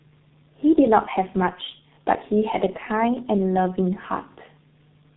he did not have much but he had a kind and loving heart